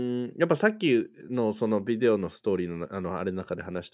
やっぱさっきのそのビデオのストーリーのあのあれの中で話した